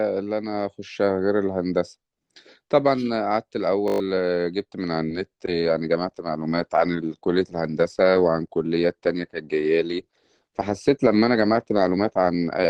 اللي انا اخشها غير الهندسه طبعا قعدت الأول آه، جبت من على النت آه، يعني جمعت معلومات عن ال- كلية الهندسة وعن كليات تانية كانت جاية لي فحسيت لما أنا جمعت معلومات عن آه،